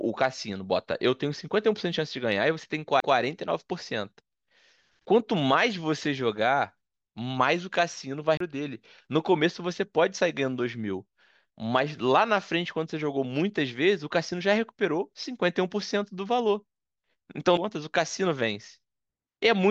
o cassino bota, eu tenho 51% de chance de ganhar e você tem quarenta e nove por cento Quanto mais você jogar, mais o cassino vai dinheiro dele. No começo você pode sair ganhando 2 mil. Mas lá na frente, quando você jogou muitas vezes, o cassino já recuperou 51% do valor. Então, contas, o cassino vence. É muito,